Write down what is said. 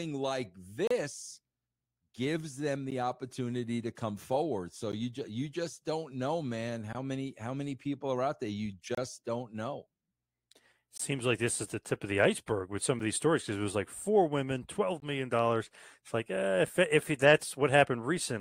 like this gives them the opportunity to come forward. So you ju- you just don't know, man, how many how many people are out there. You just don't know seems like this is the tip of the iceberg with some of these stories because it was like four women, twelve million dollars. It's like eh, if if that's what happened recently,